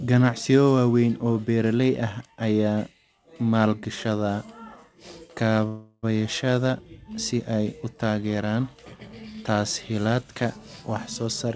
Ganacsiyo waaweyn oo beeraley ah ayaa maalgashada kaabayaasha si ay u taageeraan tas-hiilaadka wax soo saarka